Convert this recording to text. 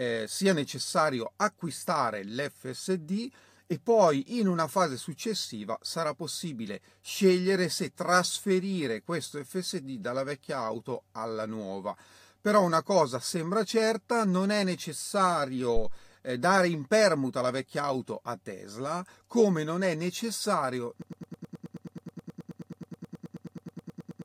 eh, sia necessario acquistare l'FSD e poi in una fase successiva sarà possibile scegliere se trasferire questo FSD dalla vecchia auto alla nuova. Però una cosa sembra certa, non è necessario eh, dare in permuta la vecchia auto a Tesla, come non è necessario